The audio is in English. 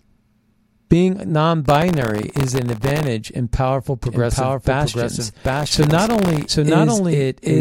being non binary is an advantage in powerful progressive bastions. So not only is it a